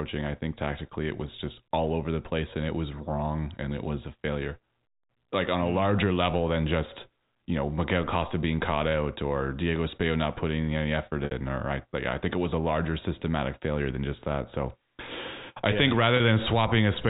coaching. I think tactically it was just all over the place and it was wrong and it was a failure. Like on a mm-hmm. larger level than just you know Miguel Acosta being caught out or Diego Espejo not putting any effort in or I like I think it was a larger systematic failure than just that. So I yeah. think rather than swapping